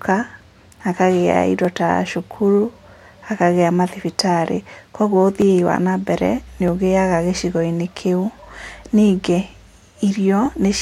hakagĩa indo ta cukuru, hakagĩa mathibitarĩ, ũguo ũthii wa na mbere nĩ ũgĩaga gĩcigo-inĩ kĩu, ningĩ irio nĩ